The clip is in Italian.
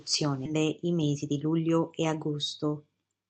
riproduzione comprende i mesi di luglio e agosto.